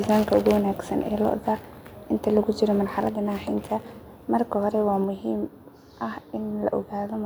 miisaanka ugu wanaagsan ee lo'da inta lagu jiro marxaladda naaxinta. Marka hore, waxaa muhiim ah in la ogaado in